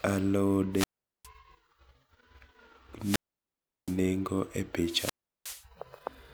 alode nengo e picha